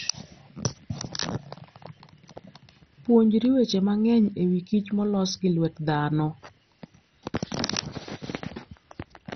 Puonjri weche mang'eny e wi kich molos gi lwet dhano.